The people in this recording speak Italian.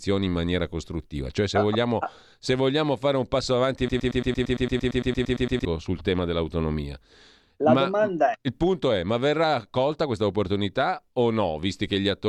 in maniera costruttiva. Cioè se vogliamo, se vogliamo fare un passo avanti sul tema dell'autonomia. La ma domanda è... Il punto è, ma verrà colta questa opportunità o no, visti che gli attori